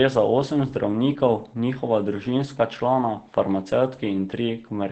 za osem zdravnikov, njihova družinska člana, farmacevtki in tri